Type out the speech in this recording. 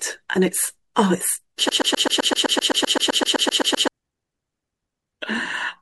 And it's, oh, it's just